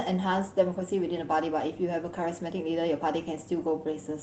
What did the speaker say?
enhance democracy within the party but if you have a charismatic leader your party can still go places